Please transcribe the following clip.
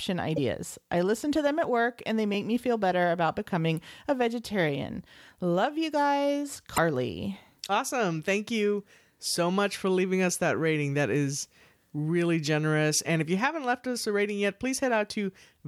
ideas. I listen to them at work and they make me feel better about becoming a vegetarian. Love you guys, Carly. Awesome. Thank you so much for leaving us that rating. That is really generous. And if you haven't left us a rating yet, please head out to